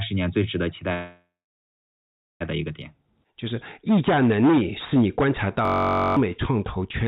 十年最值得期待的一个点，就是溢价能力是你观察到美创投圈